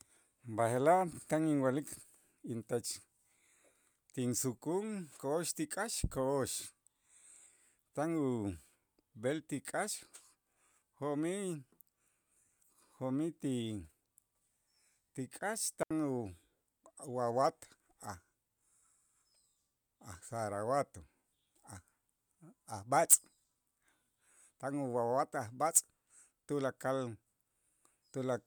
B'aje'laj tan inwa'lik intech tinsukun ko'ox ti k'aax ko'ox tan ub'el ti k'aax jo'mij jo'mij ti ti k'aax tan uwawat aj- ajsaraguato aj- ajb'aatz' tan uwawat ajb'aatz' tulakal tulakal